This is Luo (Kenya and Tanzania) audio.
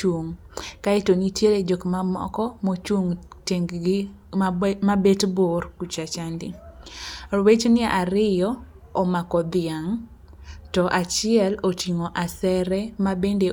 mochung' kaeto nitiere jokmamoko mochung' tenggi mabet bor kuchachande. Rowechni ariyo omako dhiang' to achiel oting'o asere mabende